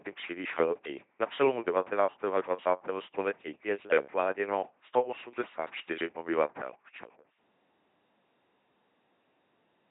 příliš velký. Na přelomu 19. a 20. století je zde uváděno 184 obyvatel. V čele vesnice stával v minulosti rychtář jehož